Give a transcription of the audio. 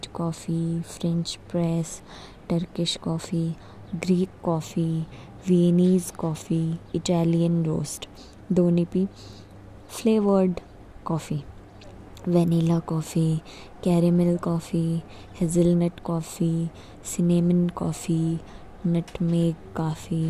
Coffee, French press, Turkish coffee, Greek coffee, Viennese coffee, Italian roast. दो निपी flavoured coffee, vanilla coffee, caramel coffee, hazelnut coffee, cinnamon coffee, nutmeg coffee,